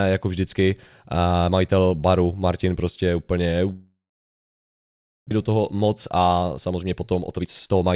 jako vždycky. Majitel baru Martin prostě úplně do toho moc a samozřejmě potom o to víc z toho mají